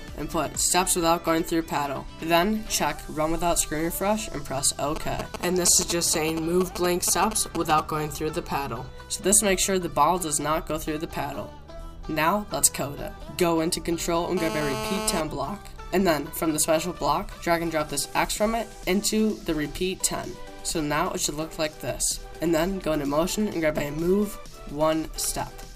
and put steps without going through paddle. Then check run without screen refresh and press OK. And this is just saying move blank steps without going through the paddle. So this makes sure the ball does not go through the paddle. Now let's code it. Go into control and grab a repeat 10 block. And then from the special block, drag and drop this X from it into the repeat 10. So now it should look like this. And then go into motion and grab a move one step.